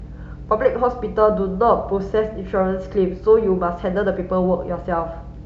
public hospital do not process insurance claims so you must handle the paperwork yourself